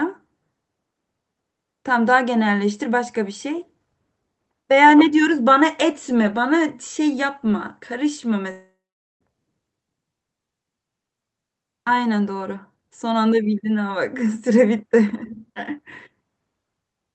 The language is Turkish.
Tam daha genelleştir başka bir şey. Veya ne diyoruz? Bana etme, bana şey yapma, karışma Aynen doğru. Son anda bildin ha bak. Süre bitti.